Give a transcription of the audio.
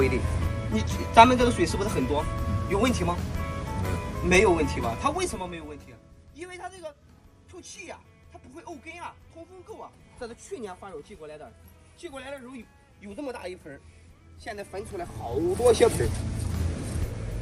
为例，你咱们这个水是不是很多？有问题吗？没有问题吧？它为什么没有问题？因为它这个透气呀，它不会沤根啊，通风够啊。这是去年花友寄过来的，寄过来的时候有有这么大一盆，现在分出来好多些盆。